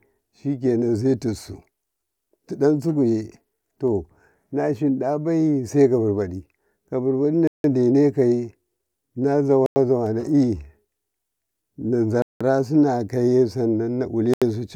shikken saitisu tiɗasu kuye to nashiɗabai saikabebaɗi kabibaɗi nadekaye kabibaɗi nadekaye nazawa zawa nayi nazarasina kaye nazaarasina kaye sannan naulesu